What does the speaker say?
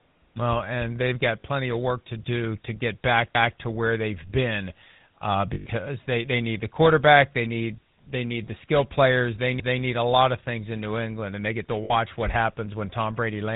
Well, and they've got plenty of work to do to get back to where they've been uh, because they, they need the quarterback, they need they need the skill players, they need a lot of things in New England, and they get to watch what happens when Tom Brady